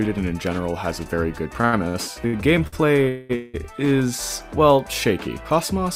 and in general has a very good premise, the gameplay is, well, shaky. Cosmos